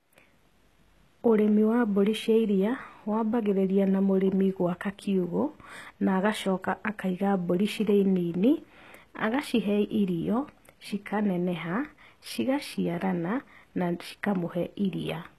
Ũrĩmi wa mbũri cia iria wambagĩrĩria na mũrĩmi gwaka kiugũ, na agacoka akaiga mbũri cirĩ nini, agacihe irio cikaneneha cigaciarana na cikamũhe iria.